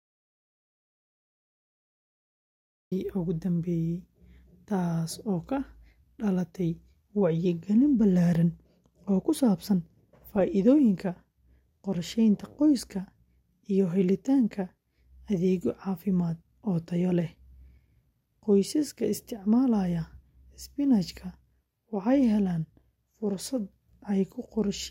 sanadihii ugu dambeeyay, taasoo ka dhalatay wacyigelin ballaaran oo ku saabsan faa’iidooyinka qorsheynta qoyska iyo helitaanka adeegyo caafimaad oo tayo leh. Qoysaska isticmaalaya isbinaajka waxay helaan fursad ay ku